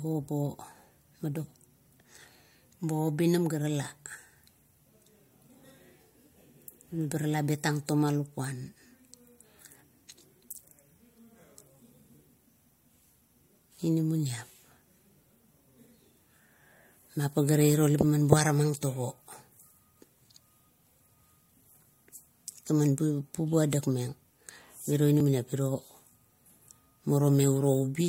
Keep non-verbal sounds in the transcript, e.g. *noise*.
*hesitation* bo obinam ga rala, meba tala betang toma lakuan. Inamaniap ma pagea ra iro la ba man buaramang tago, laman buboidak meng miro inamaniap, muro meiro ubi